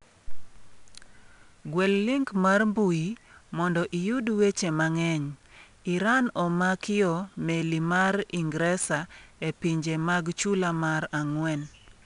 Gwel link mar mbui mondo iyud weche mang'eny: Iran omakio meli mar Ingresa e pinje mag Chula mar ang'wen.